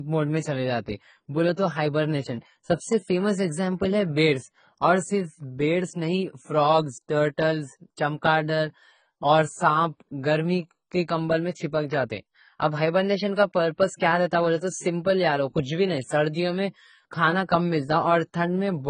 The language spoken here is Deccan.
موڈ میں چلے جاتے ہیں۔ بولے تو ہائبرنیشن سب سے فیمس ایگزامپل ہے بیرز۔ اور صرف بیرز نہیں، فروگز، ٹرٹلز، چمگاڈر اور ساپ گرمی کے کمبل میں لپٹ جاتے ہیں۔ اب ہائبرنیشن کا پرپس کیا رہتا، بولے تو سمپل یارو، کچھ بھی نہیں۔ سردیوں میں کھانا کم ملتا اور ٹھنڈ میں